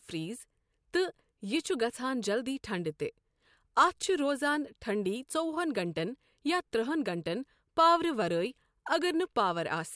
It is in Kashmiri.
فریز، تہِ، یہِ چھ گژھان جلدی ٹھنٛڈٕ تہٕ، اتھ چھ روزان ٹھنٛڈی ژوٚوہن گنٹن یا ترٕٚہن گنٹن پاورٕ ورٲے اگر نہٕ پاور آسہِ۔